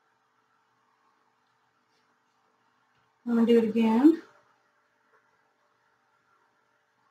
I'm going to do it again.